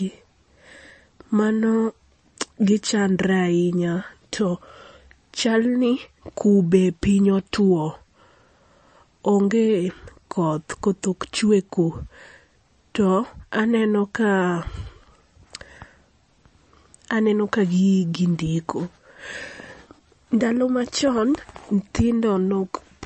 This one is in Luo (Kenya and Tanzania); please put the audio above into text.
gi. Mano gichandre ainya to chal ni kube piny otwo onge koth koth ok chwe ku to aneno ka aneno ka gi hi gi ndiko. Ndalo ma chon nyithindo ne ok